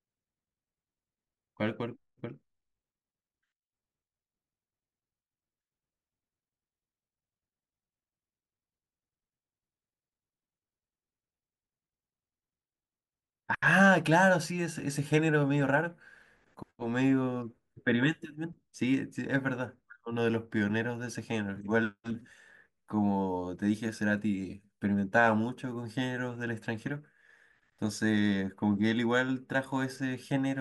¿Cuál? ¿Cuál? cuál? Ah, claro, sí, ese, ese género medio raro o medio experimental. ¿no? Sí, sí, es verdad. Uno de los pioneros de ese género. Igual, como te dije, Cerati experimentaba mucho con géneros del extranjero. Entonces, como que él igual trajo ese género